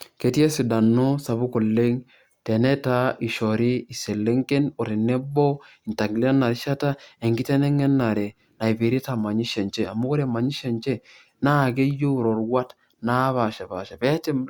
Ketii esidano sapuk oleng' tenetaa ishori iselenken otenebo intankilen enarishata enkiteneng'enare emanyisho enche. Amu ore manyisho enche, naa keyieu iroruat napashipasha ,petim